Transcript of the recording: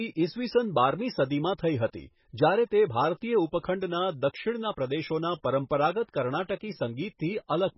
ઈસવી સન બારમી સદીમાં થઈ હતી, જ્યારે તે ભારતીય ઉપખંડના દક્ષિણના પ્રદેશોના પરંપરાગત કર્ણાટકી સંગીતથી અલગ